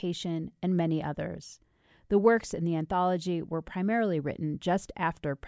education, and many others. The works in the anthology were primarily written just after